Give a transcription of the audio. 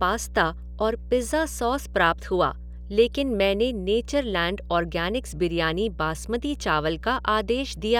pasta और pizza sauce प्राप्त हुआ लेकिन मैंने नेचरलैंड ऑर्गेनिक्स बिरयानी बासमती चावल का आदेश दिया